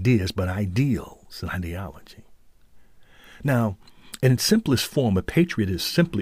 ideas, but ideals and ideology. Now, in its simplest form, a patriot is simply